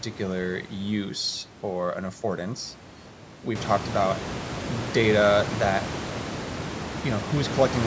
particular use or an affordance. We've talked about data that, you know, who's collecting the